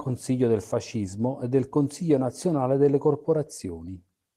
consiglio del fascismo e del Consiglio nazionale delle corporazioni.